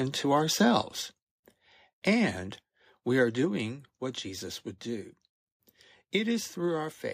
to ourselves. And we are doing what Jesus would do. It is through our faith,